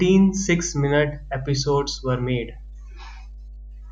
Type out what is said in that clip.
six-minute episodes were made.